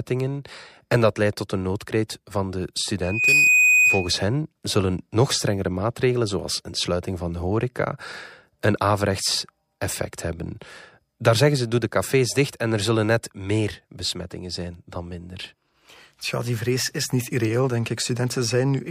en dat leidt tot een noodkreet van de studenten. Volgens hen zullen nog strengere maatregelen, zoals een sluiting van de horeca, een averechts effect hebben daar zeggen ze, doe de cafés dicht en er zullen net meer besmettingen zijn dan minder. Tja, die vrees is niet irreëel, denk ik. Studenten zijn nu